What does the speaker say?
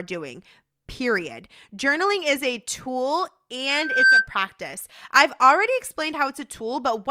doing period. Journaling is a tool and it's a practice. I've already explained how it's a tool, but